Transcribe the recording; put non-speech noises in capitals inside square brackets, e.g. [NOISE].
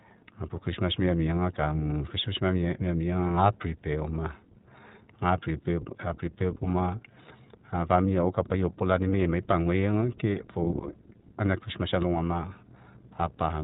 [UNINTELLIGIBLE] miamia kagu ga [UNINTELLIGIBLE] miamia, aga [UNINTELLIGIBLE] oma. Ga [UNINTELLIGIBLE] oma, [UNINTELLIGIBLE] agao kapai eopolanimai emai paguai aga, ke fou gaina [UNINTELLIGIBLE] alogama apa'aua.